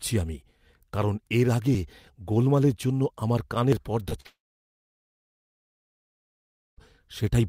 আমি। কারণ এর আগে, গোলমালের জন্য আমার কানের পর্দা সেটাই